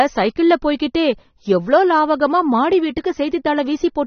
சைக்கிள்ள போய்க்கிட்டே, எவ்ளோ லாகவமா மாடி வீட்டுக்கு செய்தித்தாள வீசி